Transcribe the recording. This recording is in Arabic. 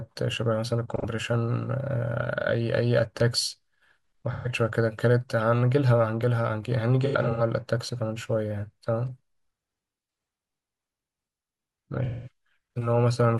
شبه مثلا الكومبريشن آه، اي اي اتاكس وحاجات شبه كده كانت هنجيلها هنجيلها هنجي- هنيجي لانواع الاتاكس كمان شويه يعني تمام ماشي ان هو مثلا